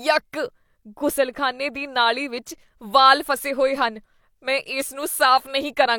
ਯੱਕ! ਗੁਸਲਖ਼ਾਨੇ ਦੀ ਨਾਲੀ ਵਿੱਚ ਵਾਲ ਫਸੇ ਹੋਏ ਹਨ। ਮੈਂ ਇਸ ਨੂੰ ਸਾਫ਼ ਨਹੀਂ ਕਰਾਂਗਾ।